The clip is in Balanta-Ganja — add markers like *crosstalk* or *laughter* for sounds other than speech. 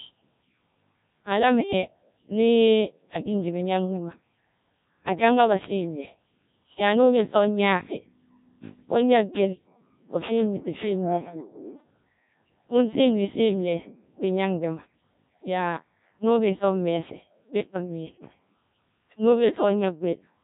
Alamin he ndi agí ngi biñaŋni ma, ajanga ba siimle, yaa ndu ubiiŧa unyaaŧi, *noise* unyaa gwil, usiimditi siimde *unintelligible* *noise* usimli simle, biñaŋdi ma. Yaa ndu ubiiŧa uu mmeese, bégbà meesna, ndu ubiiŧa unyaa gwil,